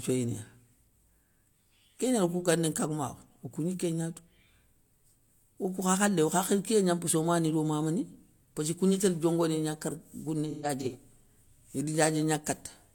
nthioyiniya. Kén gnani okou gani nkagoumakhou, okou gni kégna tou, okou kha khalé okha khén kiyé gna mpossou omani do mamani, pass ikougnitélé diongoné gna kara gouné diadié, idi diadié gna kata,